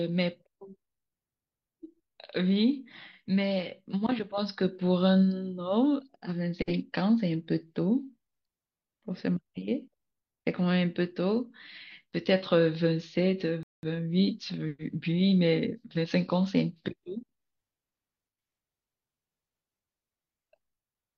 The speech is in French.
mais oui, mais moi, je pense que pour un homme à 25 ans, c'est un peu tôt pour se marier. C'est quand même un peu tôt. Peut-être vingt-sept vingt-huit oui, mais 25 ans, c'est un peu